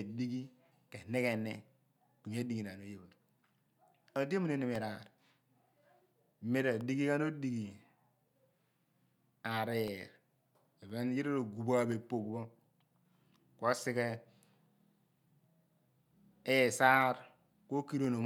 adighi mo ke nighe ni ku mi adighinaan ina edi emuneniom iraar mi ra dighi ghan odighi ariir iphen yira roguph ghan bo epogh po sch osighe isaar ku okiri onon